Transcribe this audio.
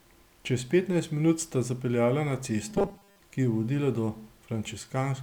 Čez petnajst minut sta zapeljala na cesto, ki je vodila do frančiškanskih